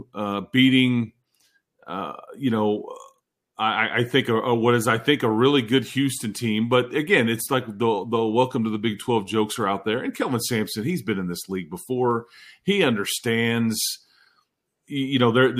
uh, beating, uh, you know, I, I think a, a, what is I think a really good Houston team. But again, it's like the the welcome to the Big Twelve jokes are out there. And Kelvin Sampson, he's been in this league before. He understands. You know, there